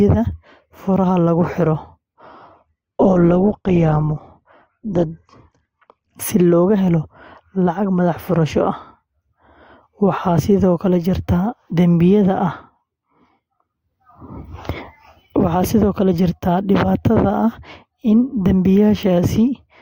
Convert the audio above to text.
furaha lagu xiro oo lagu khaa’imeeyo dad si looga helo lacag madax furasho ah. Waxaa sidoo kale jirta dhibaatada ah in dambiilayaashaasi